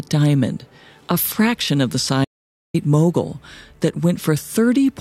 diamond, a fraction of the size Great Mogul, that went for $30.6